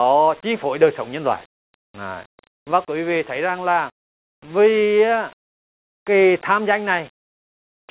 nó chi phối đời sống nhân loại à, và quý vị thấy rằng là vì ờ, cái tham danh này